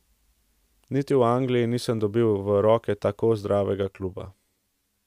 Niti v Angliji nisem dobil v roke tako zdravega kluba.